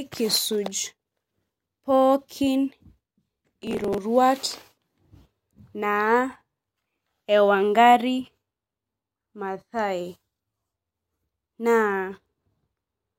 tenikisuj pookin iroruat naa ee Wangari Mathai naa